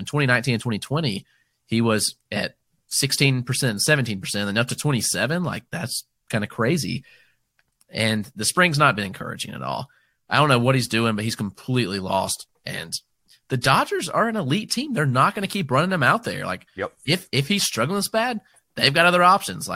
in 2019 and 2020, he was at 16%, 17%, and up to 27. Like that's kind of crazy. And the spring's not been encouraging at all. I don't know what he's doing, but he's completely lost. And the Dodgers are an elite team. They're not going to keep running him out there. Like, yep. if if he's struggling this bad, they've got other options.